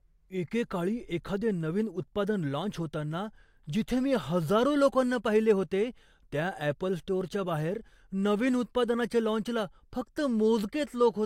एकेकाळी एखादे नवीन उत्पादन लाँच होताना जिथे मी हजारो लोकांना पाहिले होते, त्या ॲपल स्टोरच्या बाहेर नवीन उत्पादनाच्या लाँचला फक्त मोजकेच लोक